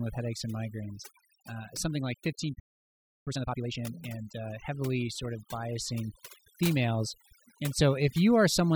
with headaches and migraines. Uh, something like 15% of the population yeah. and uh, heavily sort of biasing females. And so if you are someone